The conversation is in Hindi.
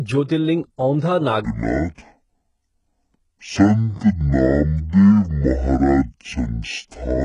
ज्योतिर्लिंग औंधा नागनाथ, संत नामदेव महाराज संस्थान,